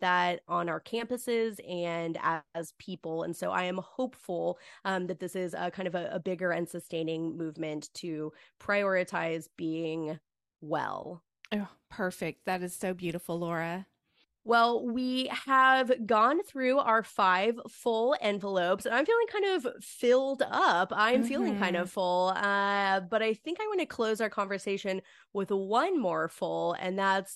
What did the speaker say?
that on our campuses and as people. And so I am hopeful um, that this is a kind of a, a bigger and sustaining movement to prioritize being well. Oh, perfect. That is so beautiful, Laura. Well, we have gone through our five full envelopes, and I'm feeling kind of filled up. I'm mm-hmm. feeling kind of mm-hmm. full, uh, but I think I want to close our conversation with one more full, and that's